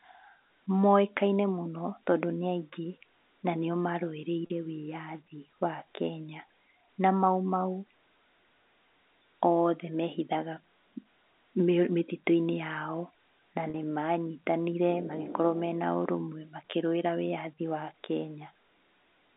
Moĩkaine mũno tondũ nĩ aingĩ nanĩo marũĩrĩire wĩyathi wa Kenya. Na Maumau othe mehithaga mĩtitũ-inĩ yao na nĩ manyitanire magĩkorwo mena ũrũmwe makĩrũĩra wĩyathi wa Kenya,